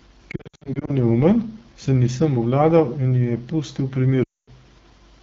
Ker sem bil neumen, se nisem obvladal in je pustil pri miru.